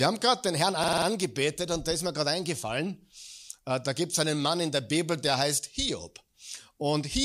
Wir haben gerade den Herrn angebetet und da ist mir gerade eingefallen, äh, da gibt es einen Mann in der Bibel, der heißt Hiob. Und